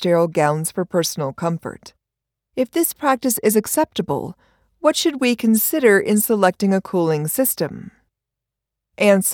sterile gowns for personal comfort. If this practice is acceptable, what should we consider in selecting a cooling system? Answer